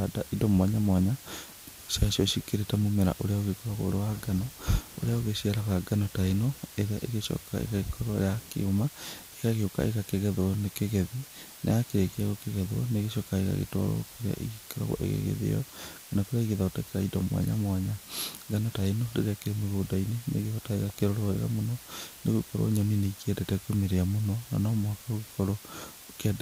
indo mwanya mwanya, nacio cikĩrĩ ta mũmera ũrĩa ũgĩkoragwo ũrĩ wa ngano, ũrĩa ũgĩciaraga ngano ta ĩno, ĩrĩa ĩgĩcokaga ĩgagĩkorwo ya kĩũma, ĩgagĩũka ĩgakĩgethwo nĩ kĩgethi, na yakĩrĩkia gũkĩgethwo nĩ ĩgĩcokaga ĩgagĩtwarwo kũrĩa ĩgĩkoragwo ĩgĩgĩthĩo, kana kũrĩa igĩthondekaga indo mwanya mwanya. Ngano ta ĩno, rĩrĩa ĩkĩrĩ mũgũnda-inĩ, nĩ ĩgĩbataraga ĩgakĩrorwo wega mũno nĩ gũkorwo nyoni nĩ ikĩendete kũmĩrĩa mũno na no mũhaka ũgĩkorwo ũkĩandĩka